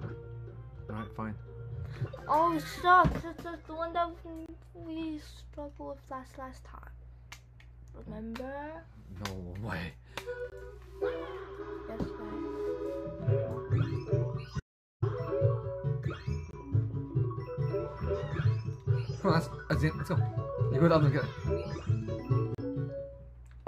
Alright, fine. Oh, shucks. This It's the one that we struggled with last last time. Remember? No way. Yes. Come on, let's, let's, let's go. You go down and get it.